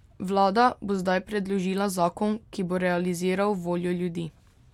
Vlada bo zdaj predložila zakon, ki bo realiziral voljo ljudi.